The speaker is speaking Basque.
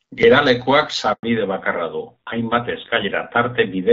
Geralekuak sarbide bakarra du, hainbat eskailera tarte bidez